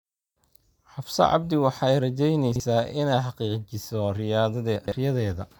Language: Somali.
Xafsa cabdi waxay rajaynaysaa inay xaqiijiso riyadeeda.